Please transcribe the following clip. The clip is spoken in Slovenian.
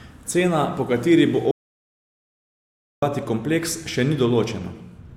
Cena, po kateri bo prodati kompleks, še ni določena.